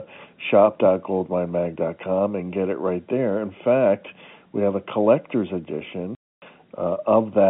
shop.goldminemag.com and get it right there. In fact, we have a collector's edition uh, of